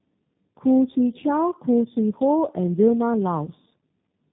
Khoo Swee Chiow Khoo Sui Hoe and Vilma Laus